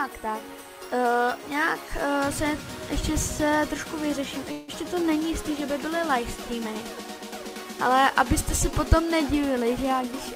tak. Uh, nějak uh, se ještě se trošku vyřeším, ještě to není jistý, že by byly livestreamy ale abyste se potom nedivili, že já když